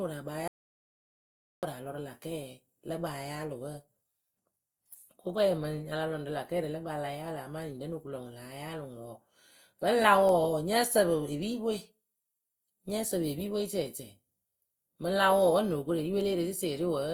ŋwɨ rɨ wɨraakpǝ a olokora lɔ rɨ lakɛɛ lɨkpǝŋ a yaalɨ wǝǝ. Kʊkɔɛ mɨŋ ala lɔ ŋwɨ rɨ lakɛrɛŋ lǝ kpǝŋ ala yaalɨ amaa nyirɛŋ nokulǝ ŋwɨ la ayaalɨ ŋwɨ wɔɔ vǝŋ la wɔ wɔɔ nyǝ sǝpɨ epiipɨwe nyǝ sǝpɨ epiipɨwe cɛɛcɛ mɨŋ la wɔ wɨ nokoru eppipɨwe le re sɩsɩɛrɩ wǝ